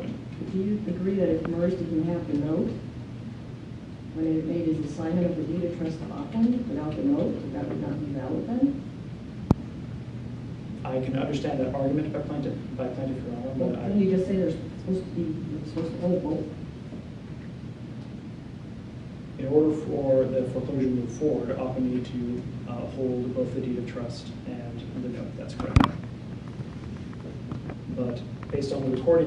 Do you agree that if MERS didn't have the note, when it made its assignment of the deed of trust to Ocwen without the note, that would not be valid then? I can understand that argument by plaintiff, by plaintiff, Your Honor, but I... you just say there's supposed to be, supposed to hold both? In order for the foreclosure to move forward, often need to uh, hold both the deed of trust and the note, that's correct. But based on the Recording,